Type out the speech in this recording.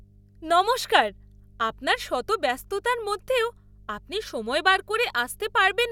নমস্কার! আপনার শত ব্যস্ততার মধ্যেও আপনি সময় বার করে আসতে পারবেন